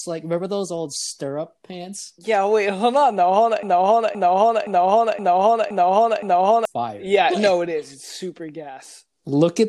like remember those old stirrup pants? Yeah, wait, hold on though, hold on. fire. Yeah, no, it is. It's super gas. Look at